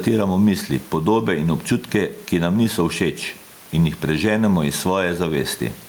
zatiramo misli, podobe in občutke, ki nam niso všeč, in jih preženemo iz svoje zavesti.